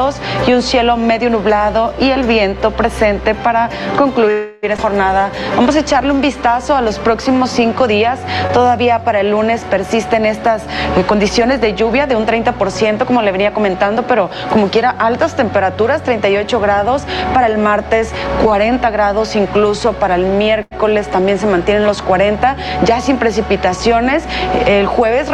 y un cielo medio nublado y el viento presente para concluir esta jornada. Vamos a echar un vistazo a los próximos cinco días. Todavía para el lunes persisten estas eh, condiciones de lluvia de un 30%, como le venía comentando, pero como quiera, altas temperaturas, 38 grados para el martes, 40 grados incluso para el miércoles, también se mantienen los 40, ya sin precipitaciones. El jueves